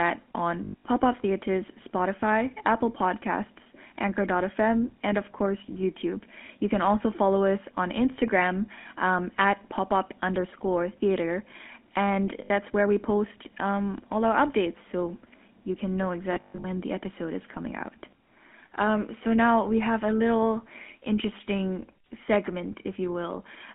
that on Pop Up Theaters, Spotify, Apple Podcasts, Anchor.fm, and of course, YouTube. You can also follow us on Instagram um, at pop up underscore theater, and that's where we post um, all our updates. So you can know exactly when the episode is coming out. Um, so now we have a little interesting segment, if you will.